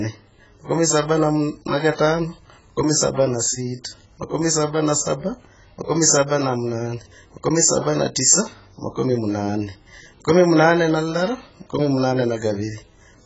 makumi saba na katano, makumi saba na sita, makumi saba na saba, makumi saba na munane, makumi saba na tisa, makumi munane, makumi munane na lilala, makumi munane na gaviri,